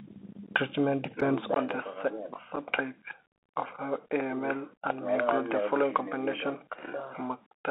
Treatment depends on the subtype of AML and may include the following: Combination chemotherapy.